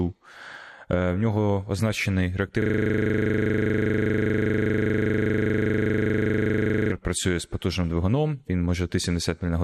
В нього означений реактивним працює з потужним двигуном, він може йти 70 миль на